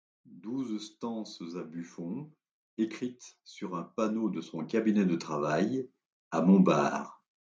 douzeº Stances à Buffon, écrites sur un panneau de son cabinet de travail, à Montbard.